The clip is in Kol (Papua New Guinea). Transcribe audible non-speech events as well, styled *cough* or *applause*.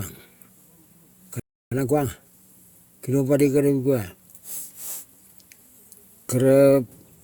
karang kuanga kinong panoi kene mika. *noise* kere